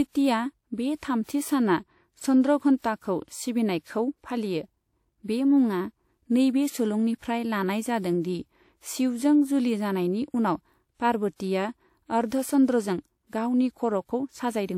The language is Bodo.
तृतीया, बे थामथि सानआ, चन्द्रघण्टाखौ सिबिनायखौ फालियो, बे मुङा नैबे सुलुंनिफ्राय लानाय जादों दि शिवजों जुलि जानायनि उनाव, पार्वतीआ अर्धचन्द्रजों गावनि खर'खौ साजायदोंमोन।